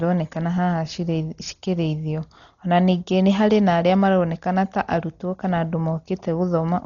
cironekana haha cikĩrĩithio. Ona ningĩ nĩ harĩ na arĩa maronekana ta arutwo kana andũ mũkĩte gũthoma